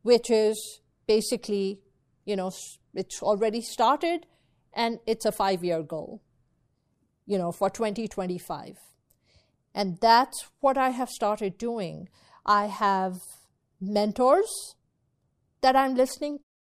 which is basically, you know, it's already started and it's a five year goal, you know, for 2025. And that's what I have started doing. I have mentors that I'm listening to,